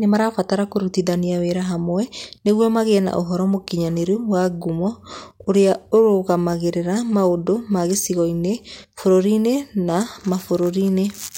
nĩ marabatara kũrutithania wĩra hamwe nĩguo magĩe na ũhoro mũkinyanĩru wa ngumo, ũrĩa ũrũgamagĩrĩra maũndũ ma gĩcigo-inĩ, bũrũri-inĩ, na mabũrũri-inĩ